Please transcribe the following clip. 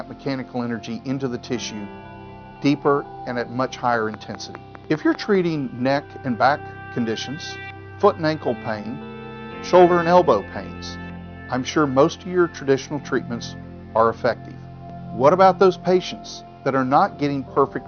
mechanical energy into the tissue deeper and at much higher intensity. If you're treating neck and back conditions, foot and ankle pain, shoulder and elbow pains. I'm sure most of your traditional treatments are effective. What about those patients that are not getting perfect